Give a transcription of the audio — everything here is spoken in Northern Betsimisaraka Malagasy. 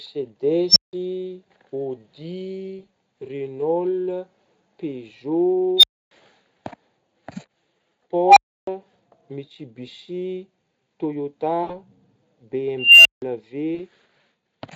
Mersedesy, Audi, Renault, Peugeot Mitsibushi Toyota, BMW.